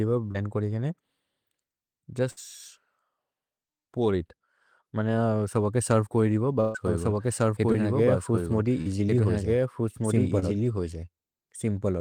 जुस्त् pour smoothie easily होजये सिम्प्ले।